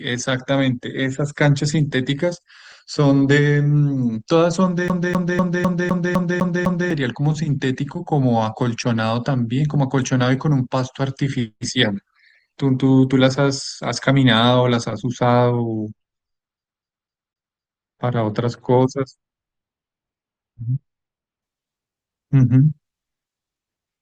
exactamente, esas canchas sintéticas son de, mm, todas son de material como sintético, como acolchonado también, como acolchonado y con un pasto artificial. ¿Tú, tú, tú las has, has caminado, las has usado para otras cosas? Ujú,